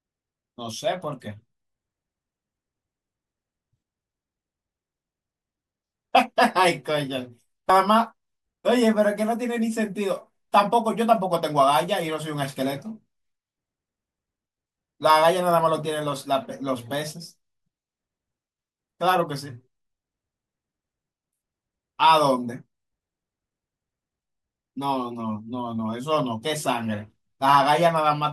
no sé por qué. Ay, coño. nada más. Oye, pero es que no tiene ni sentido. Tampoco, yo tampoco tengo agallas y no soy un esqueleto. La agalla nada más lo tienen los, la pe- los peces. Claro que sí. ¿A dónde? No, no, no, no, eso no. ¿Qué sangre? Las agallas nada más